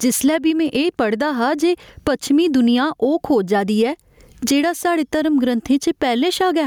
जिसलै बी में एह् पढ़दा हा जे पच्छमीं दुनिया ओह् खोजा दी ऐ जेह्ड़ा साढ़े धर्मग्रंथें च पैह्लें शा गै